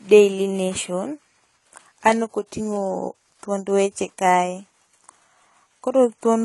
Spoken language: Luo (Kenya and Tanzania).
Daily Nation, aneno ka otingo thuond weche kae. Koro thuon